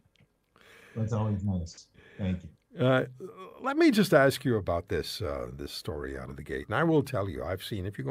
That's always nice. Thank you. Uh, let me just ask you about this uh, this story out of the gate, and I will tell you I've seen if you go